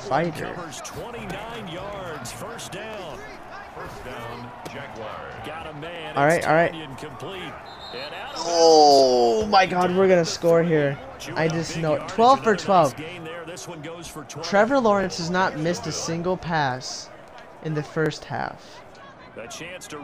fighter. All right, all right. Oh my God, we're gonna score here. I just know it. 12 for 12. Trevor Lawrence has not missed a single pass in the first half. A chance to